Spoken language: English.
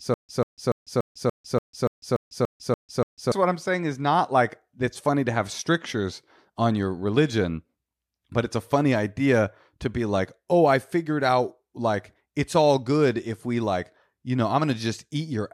what I'm saying is not like it's funny to have strictures on your religion, but it's a funny idea to be like, "Oh, I figured out like it's all good if we like, you know, I'm going to just eat your